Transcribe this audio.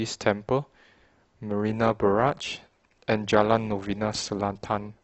Temple Marina Barrage and Jalan Novena Selatan